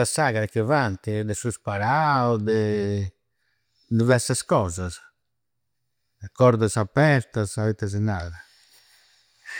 sagra chi fainti, de su sparau de. Diversas cosas. Cortes apertasa, itta si naidi.